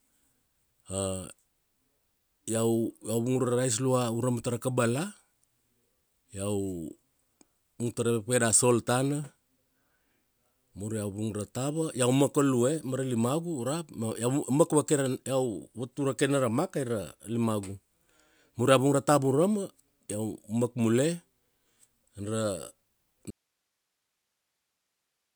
iau, iau vung ra rice lua urama tara kabala, iau, vung tar ra sol tana, mur iau vung ra tava, iau mark value mara limagu ura ma iau mak vake, iau vatur vake na ra mark aira limagu. Mur iau vung ra tava aruma, iau ina mak mule, nam ra,